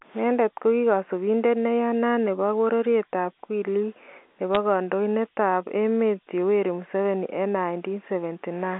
Nendet kokikasubindet neiyanat nebo bororyet ab kwiliik nebo kandoindetab emeet Yoweri Museveni en 1979